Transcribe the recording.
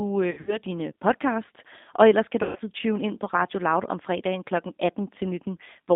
du øh, hører dine podcast, og ellers kan du altid tune ind på Radio Loud om fredagen kl. 18-19, hvor